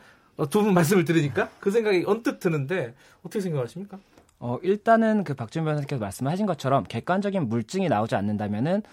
어, 두분 말씀을 들으니까 그 생각이 언뜻 드는데 어떻게 생각하십니까? 어, 일단은 그 박준 변호사께서 말씀하신 것처럼 객관적인 물증이 나오지 않는다면은